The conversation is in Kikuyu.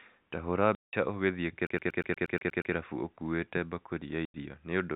" Ta hũũra mbica ũgĩthiĩ kĩrabu ũkuĩte bakũri ya irio - nĩ ũndũ